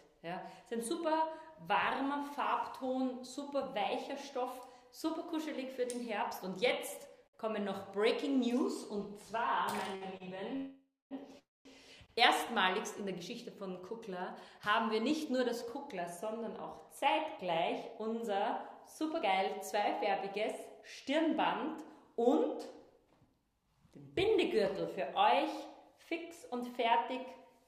Ja. Ist ein super warmer Farbton, super weicher Stoff, super kuschelig für den Herbst und jetzt kommen noch Breaking News und zwar, meine Lieben, erstmaligst in der Geschichte von Kuckler haben wir nicht nur das Kuckler, sondern auch zeitgleich unser supergeil zweifärbiges Stirnband und den Bindegürtel für euch fix und fertig